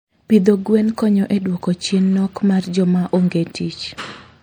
Pidho gwen konyo e dwoko chien nok mar joma onge tich.